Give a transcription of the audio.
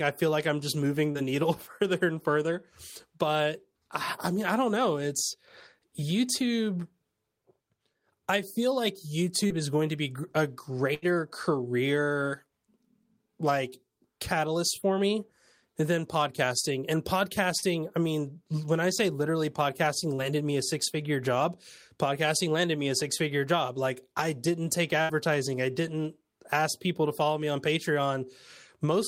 i feel like i'm just moving the needle further and further but i, I mean i don't know it's youtube i feel like youtube is going to be a greater career like catalyst for me than podcasting. And podcasting, I mean, when I say literally podcasting landed me a six figure job, podcasting landed me a six figure job. Like I didn't take advertising, I didn't ask people to follow me on Patreon, mostly